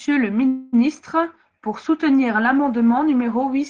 le ministre, pour soutenir l’amendement numéro huit